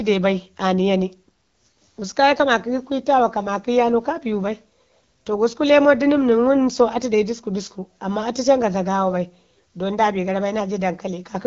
de bai aa niyo ni. Gusku ka ya ka maaki kwitaawa kamaaki yaalə ka biwu bai. To gusku lemo dənəmnəm so atu dai dəsku dəsku, amman atu cam gaza gaawa bai, don nda bi gara bai naja dankali kaakə